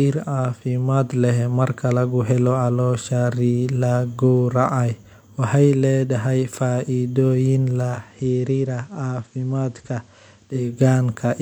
diir cafimad leh udgoon oo caafimaad badan leh marka si habboon loo isticmaalo, waxaana lagu yaqaan faa’iidooyin badan oo ku saabsan caafimaadka jirka